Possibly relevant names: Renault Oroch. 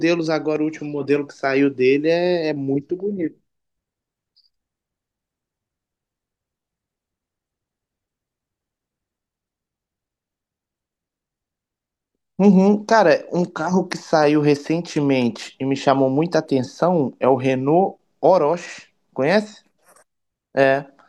modelos agora, o último modelo que saiu dele é, é muito bonito. Uhum. Cara, um carro que saiu recentemente e me chamou muita atenção é o Renault Oroch. Conhece? É.